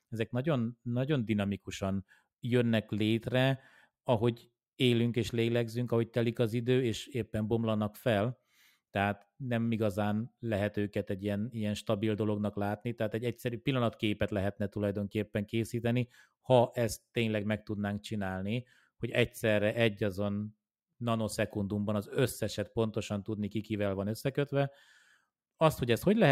ezek nagyon, nagyon dinamikusan jönnek létre, ahogy élünk és lélegzünk, ahogy telik az idő, és éppen bomlanak fel tehát nem igazán lehet őket egy ilyen, ilyen stabil dolognak látni, tehát egy egyszerű pillanatképet lehetne tulajdonképpen készíteni, ha ezt tényleg meg tudnánk csinálni, hogy egyszerre egy azon nanoszekundumban az összeset pontosan tudni, ki kivel van összekötve. Azt, hogy ezt hogy